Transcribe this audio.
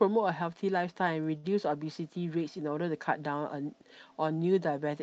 promote a healthy lifestyle reduce obesity rates in order to cut down on on new diabetes